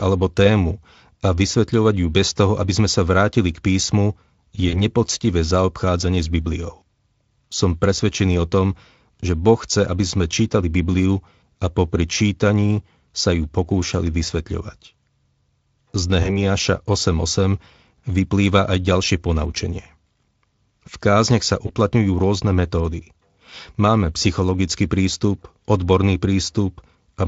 alebo tému a vysvetľovať ju bez toho, aby sme sa vrátili k písmu, je nepoctivé zaobchádzanie s Bibliou. Som presvedčený o tom, že Boh chce, aby sme čítali Bibliu a popri čítaní sa ju pokúšali vysvetľovať. Z Nehemiáša 8.8 vyplýva aj ďalšie ponaučenie. V kázniach sa uplatňujú rôzne metódy. Máme psychologický prístup, odborný prístup a